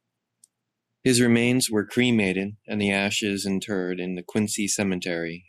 His remains were cremated and the ashes interred in Quincy Cemetery